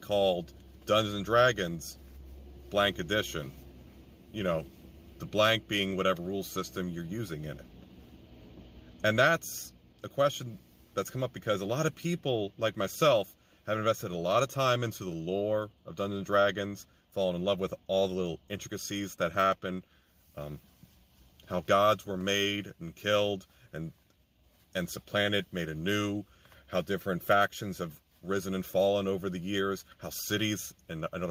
called Dungeons and Dragons Blank Edition. You know, the blank being whatever rule system you're using in it. And that's a question that's come up because a lot of people, like myself, have invested a lot of time into the lore of Dungeons and Dragons, fallen in love with all the little intricacies that happen, um, how gods were made and killed and and supplanted, made anew, how different factions have risen and fallen over the years, how cities and, and other